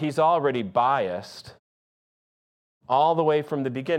he's already biased all the way from the beginning.